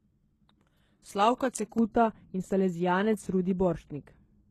Slavka Cekuta in salezijanec Rudi Borštnik.